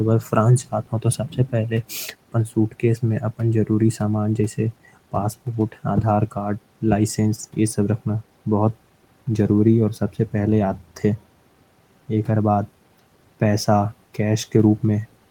फ्रांस जात हो तो। सूटकेश में passport visa license Aadhaar card. पैसा कैश के रूप में